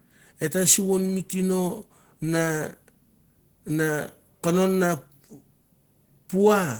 et ta suvon mi tino na ta na pua